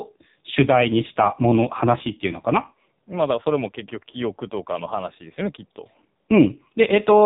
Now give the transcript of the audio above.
主題にしたもの、話っていうのかな。まあ、だからそれも結局記憶とかの話ですよね、きっと。うん。で、えっ、と、